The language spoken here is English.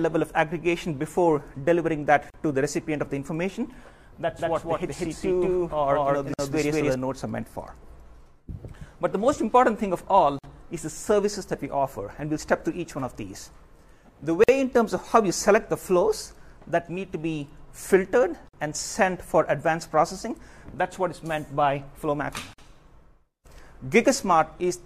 level of aggregation before delivering that to the recipient of the information, that's what the HC2 or you know these various other nodes are meant for. But the most important thing of all is the services that we offer, and we'll step through each one of these. The way in terms of how you select the flows that need to be filtered and sent for advanced processing. That's what is meant by flow mapping. GigaSmart is